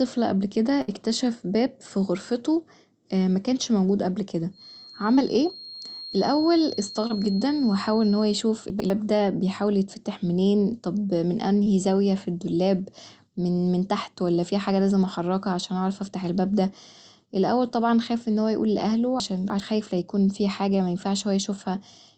طفل قبل كدا اكتشف باب في غرفته مكانش موجود قبل كدا، عمل إيه؟ الأول استغرب جدا وحاول انه يشوف الباب دا طب بيتفتح منين من أنهي زاويه في الدولاب، من تحت ولا فيه حاجه لازم احركها عشان اعرف افتح الباب دا الأول طبعا خاف ان هو يقول لأهله عشان خايف ليكون فيه حاجه هو مينفعش يشوفها